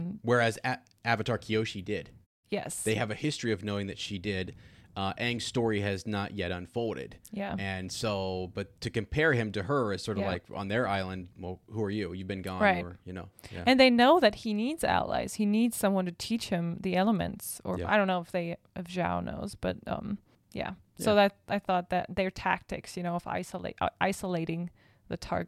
right. Whereas a- Avatar Kyoshi did. Yes. They have a history of knowing that she did. Uh, Aang's story has not yet unfolded. Yeah. And so, but to compare him to her is sort of yeah. like on their island, well, who are you? You've been gone, right. Or, you know. Yeah. And they know that he needs allies. He needs someone to teach him the elements, or yeah. I don't know if they, if Zhao knows, but um, yeah. Yeah. So that I thought that their tactics, you know, of isolate uh, isolating the target